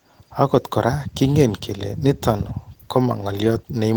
Akot koraa kingen kele niton koma ngolyoot